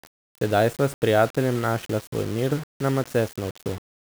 Sedaj sva s prijateljem našla svoj mir na Macesnovcu.